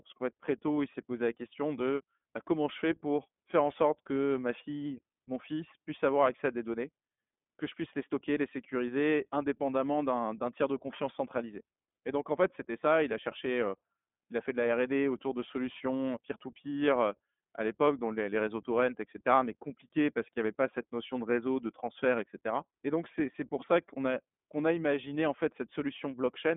Parce qu'en fait, très tôt, il s'est posé la question de bah, comment je fais pour faire en sorte que ma fille, mon fils puisse avoir accès à des données, que je puisse les stocker, les sécuriser indépendamment d'un tiers de confiance centralisé. Et donc, en fait, c'était ça. Il a cherché, euh, il a fait de la RD autour de solutions peer-to-peer euh, à l'époque, dont les, réseaux torrent, etc., mais compliqué parce qu'il n'y avait pas cette notion de réseau, de transfert, etc. Et donc, c'est pour ça qu'on a, qu'on a imaginé en fait cette solution blockchain